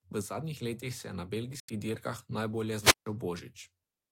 V zadnjih letih se je na belgijskih dirkah najbolje Božič.